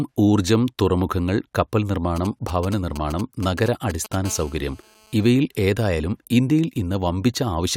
ഊർജ്ജം, തുറമുഖങ്ങൾ, കപ്പൽ നിർമ്മാണം, ഭവന നിർമ്മാണം , നഗര അടിസ്ഥാനസൗകര്യം ഇവയിൽ ഏതായാലും ഇന്ത്യയിൽ ഇന്ന് വമ്പിച്ച